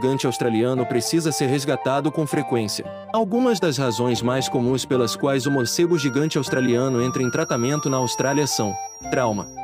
gigante australiano precisa ser resgatado com frequência? Algumas das razões mais comuns pelas quais o morcego gigante australiano entra em tratamento na Austrália são trauma.